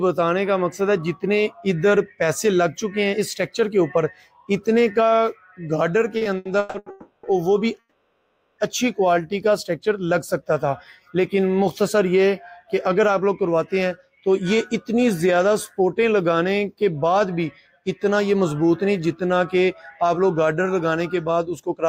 بتانے کا مقصد ہے جتنے ادھر پیسے لگ چکے ہیں اس سٹیکچر کے اوپر اتنے کا گارڈر کے اندر اور وہ بھی اچھی کوالٹی کا سٹیکچر لگ سکتا تھا لیکن مختصر یہ کہ اگر آپ لوگ کرواتے ہیں تو یہ اتنی زیادہ سپورٹیں لگانے کے بعد بھی اتنا یہ مضبوط نہیں جتنا کہ آپ لوگ گارڈر لگانے کے بعد اس کو